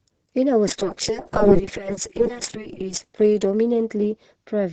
in our structure our defence industry is predominantly private